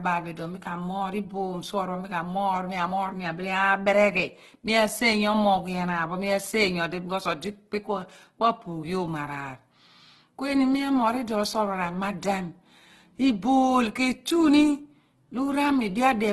bal bo iduo pho mi ka moor riboom suor pho mi ka moor mi amoor ku mi abile abereghi mi asseeny omoghwe enaan b/kos odi bin ku apughi oomo araar ku eeni mi amoor iduon suor phe ramaden ibol ke tu ni loor ami dio adiepho